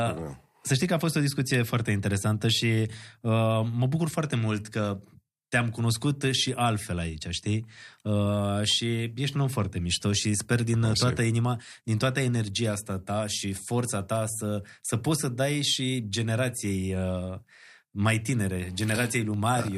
Să știi că a fost o discuție foarte interesantă și uh, mă bucur foarte mult că te-am cunoscut și altfel aici, știi? Uh, și ești un om foarte mișto și sper din Așa. toată inima, din toată energia asta ta și forța ta să, să poți să dai și generației uh, mai tinere, generației lui Mario